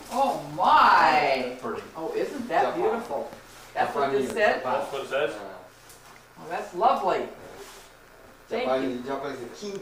Oh my! Oh, that's pretty. Oh, isn't that Japan. beautiful? That's Japanese. what this said? That's what it says. Uh, oh, that's lovely. Thank Japanese, you.